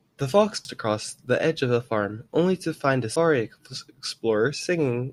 The fox pounced across the edge of the farm, only to find a safari explorer singing